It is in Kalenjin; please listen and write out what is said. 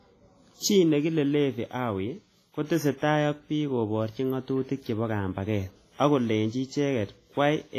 Chi nekile Levy Hawi kotesetai ak bik koborjin ngatutik chebo kambaget ak kolenjin icheket kwai